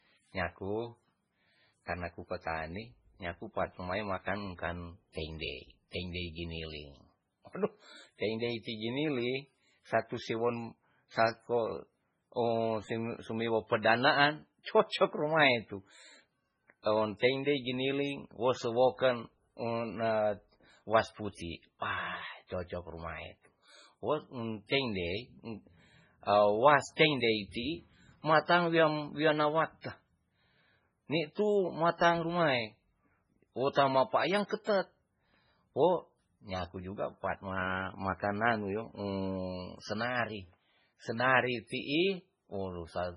Nyaku karna ku petani nyaku paat rumae makan kan tendei tindei giniling odo tendei ti ginili satu siwon sako o semi sumiwo pedanaan cocok rumae tu elon tendei giniling wos sewoken we na was putik ah cocok rumae tu wo em tendei um was tendei ti mata wea wea na wakta ni tu wakta rumae wo ta ma pakyang ketek wo nyaku juga kuat ma makan anu yo senari senari ti'i wo sata